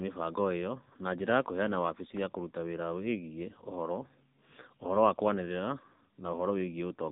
mĩbango ĩyo na njĩra ya kũheana wabici ya kũruta wĩra ĩgiĩ ũhoro, ũhoro wa kwaranĩria, na ũhoro wĩgiĩ ũtonga